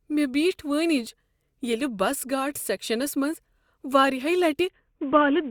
مےٚ بیٹھ وٲنج ییٚلہ بس گھاٹ سیکشنس منٛز واریاہہِ لٹہ بالہٕ